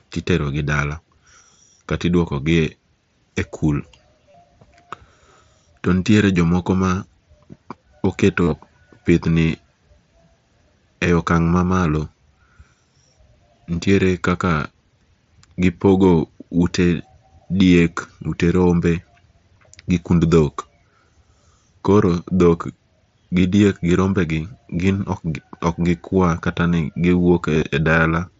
titerogi dala, kata idwokogie e kul, to nitiere jomoko ma oketo pithni e okang' mamalo' nitiere kaka gipogo uet diek, ute rombe gi kund thok koro dhok gi diek gi rombegi koro okgo kwa taka wuok e dala